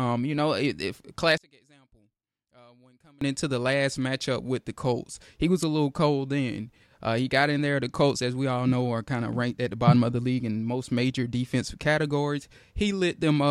um, you know, if, classic example uh, when coming into the last matchup with the Colts, he was a little cold Then Uh, he got in there. The Colts, as we all know, are kind of ranked at the bottom of the league in most major defensive categories. He lit them